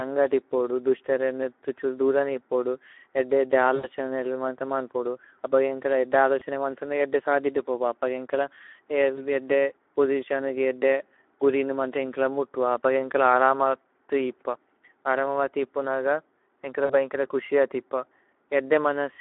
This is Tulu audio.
സന്ഗ